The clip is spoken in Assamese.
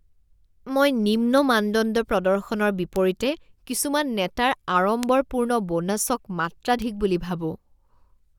মই নিম্ন মানদণ্ড প্ৰদৰ্শনৰ বিপৰীতে কিছুমান নেতাৰ আড়ম্বৰপূৰ্ণ বোনাছক মাত্ৰাধিক বুলি ভাবো।